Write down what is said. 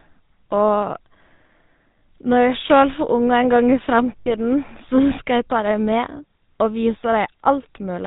Og når jeg sjøl får unger en gang i framtiden, så skal jeg ta dem med og vise dem alt mulig.